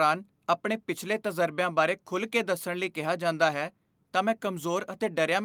ਦੌਰਾਨ ਆਪਣੇ ਪਿਛਲੇ ਤਜ਼ਰਬਿਆਂ ਬਾਰੇ ਖੁੱਲ੍ਹ ਕੇ ਦੱਸਣ ਲਈ ਕਿਹਾ ਜਾਂਦਾ ਹੈ ਤਾਂ ਮੈਂ ਕਮਜ਼ੋਰ ਅਤੇ ਡਰਿਆ